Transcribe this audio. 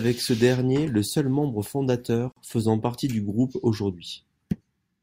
avec ce dernier le seul membre fondateur faisant partie du groupe aujourd'hui.